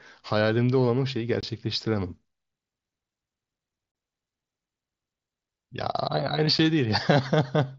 hayalimde olan o şeyi gerçekleştiremem. Ya a- aynı şey değil ya.